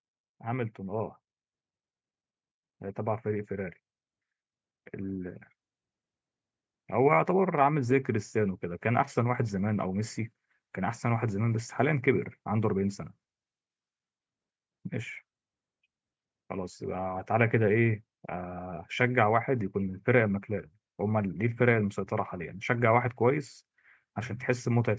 هاملتون اه تبع فريق فيراري ال... هو يعتبر عامل زي كريستيانو كده كان احسن واحد زمان او ميسي كان احسن واحد زمان بس حاليا كبر عنده 40 سنة ماشي خلاص يبقى تعالى كده ايه آه، شجع واحد يكون من الفرق المكلاه هما دي الفرق المسيطرة حاليا شجع واحد كويس عشان تحس بمتعة